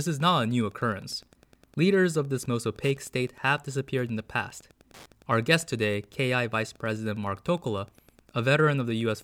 is not a new occurrence. Leaders of this most opaque state have disappeared in the past. Our guest today, KI Vice President Mark Tokola, a veteran of the U.S.